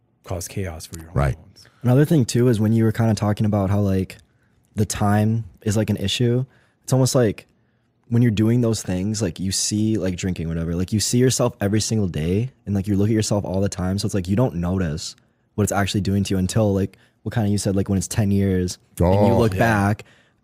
cause chaos for your hormones. Another thing too is when you were kind of talking about how like the time is like an issue. It's almost like when you're doing those things, like you see like drinking whatever, like you see yourself every single day and like you look at yourself all the time, so it's like you don't notice what it's actually doing to you until like what kind of you said like when it's 10 years oh, and you oh, look yeah. back